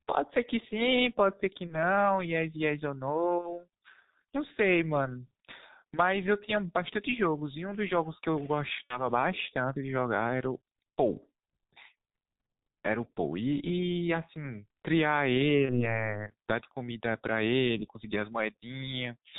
Pode ser que sim, pode ser que não. Yes, yes ou no. Não sei, mano. Mas eu tinha bastante jogos, e um dos jogos que eu gostava bastante de jogar era o Pou. Era o Pou. E, e, assim, criar ele, é, dar de comida pra ele, conseguir as moedinhas,